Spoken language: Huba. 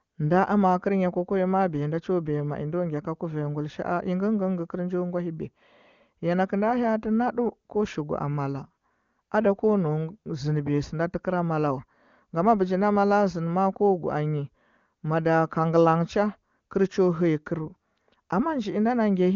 nda aa kɚrnya kwakwanyi ma’a biya nda cho biya ai ndo ngya ka kuwanyi ngulishaa ingɚngɚng kɚr njo ngwahibiya ya nakɚnda hyaatɚ naɗu ko shi gwaa mala, ada ko nuu zɚndɚbiya sɚnda tɚ kra mala wa ngɚm bijinda mala zɚndɚ maa ko gwaanyi, mada kanglang cha kɚr cho hɚya kɚrɚu amma njiinda nangya